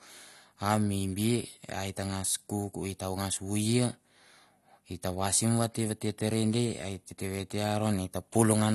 a mi bia a i tangas kuk i tangas wia, i ta wasim vativatititiria di a it te vate i aron a et ta pul ngan